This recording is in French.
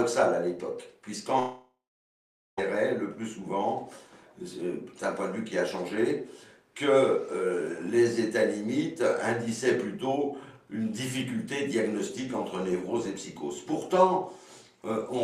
paradoxal à l'époque, puisqu'en considérait le plus souvent, c'est euh, un point de vue qui a changé, que euh, les états limites indiquaient plutôt une difficulté diagnostique entre névrose et psychose. Pourtant, on